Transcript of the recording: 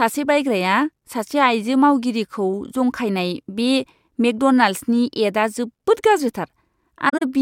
सासे बायग्राया सासे आइजो मावगिरिखौ जंखायनाय बे मेकड'नाल्ड्सनि एडआ जोबोद गाज्रिथार आरो